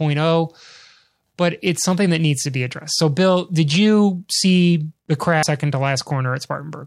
but it's something that needs to be addressed. So, Bill, did you see the crash second to last corner at Spartanburg?